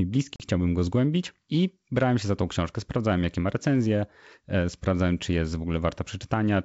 mi bliski, chciałbym go zgłębić i brałem się za tą książkę. Sprawdzałem, jakie ma recenzje, e, sprawdzałem, czy jest w ogóle warta przeczytania,